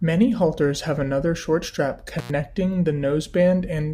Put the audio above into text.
Many halters have another short strap connecting the noseband and